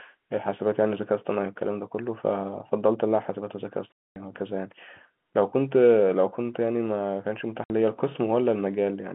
حاسبات يعني ذكاء اصطناعي والكلام ده كله ففضلت لا حاسبات وذكاء اصطناعي وهكذا يعني لو كنت لو كنت يعني ما كانش متاح ليا القسم ولا المجال يعني